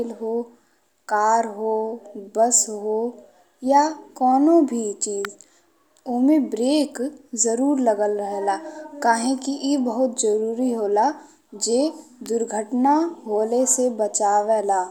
हो, कार हो, बस हो या कौनो भी चीज ओमे ब्रेक जरूर लगल रहेला। काहे कि इ बहुत जरूरी होला जे दुर्घटना होवे से बचावेला।